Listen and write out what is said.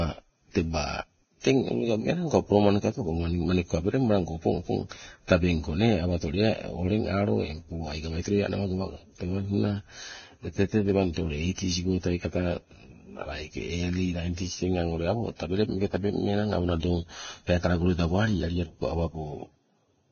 tebaa, teng ule melangka polomang ka otoko, manikuka pren balangko opong opong tabengko nee, awato lea uleng alo eng poai gawaitoloie nawa gawangko nala tee tewalo ule eities goi tai kata laik eli nainties teng aang ule awo nado peekala go loida wali alialuko awago